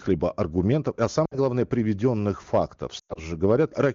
каких-либо аргументов, а самое главное, приведенных фактов, сразу же говорят, ракеты